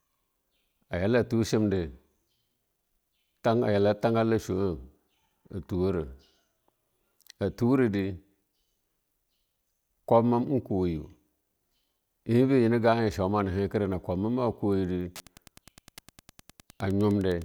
a tasah ata shamde a yala tangaca chu'a a tuwara aturade kwab mam in kuwa yiu a nyubde